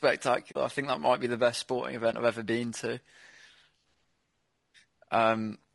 spectacular. I think that might be the best sporting event I've ever been to. Um,